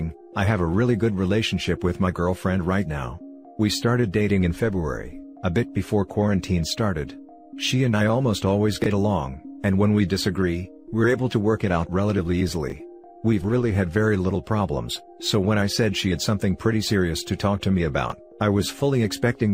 I have a really good relationship with my girlfriend right now. We started dating in February, a bit before quarantine started. She and I almost always get along, and when we disagree, we're able to work it out relatively easily. We've really had very little problems, so when I said she had something pretty serious to talk to me about, I was fully expecting